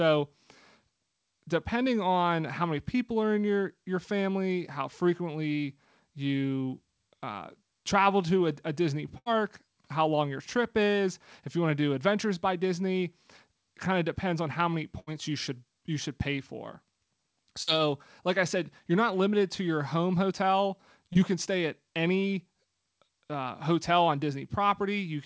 So depending on how many people are in your your family, how frequently you uh, travel to a, a Disney park, how long your trip is, if you want to do adventures by Disney, kind of depends on how many points you should you should pay for. So, like I said, you're not limited to your home hotel. You can stay at any uh, hotel on Disney property. You